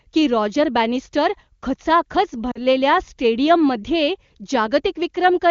की Roger Bannister खचाखच भरलेल्या स्टेडियममध्ये जागतिक विक्रम